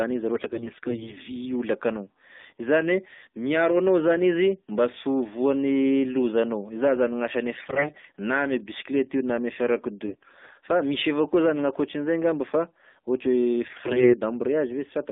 zany izy raha ohatry ka aniatsika oe hivi- hiolaka anao, izany oe miaro anao zany izy mba sy ho voan'ny loza anao, izà zany gn'asane frein, na ame bisikilety io na ame fiarakodia, fa misy avao koa zany gn'ankoatran'izay ngamba fa ohatry oe frein d'embrayage ve sy fantako